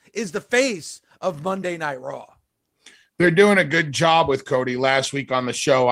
is the face of Monday Night Raw they're doing a good job with Cody. Last week on the show,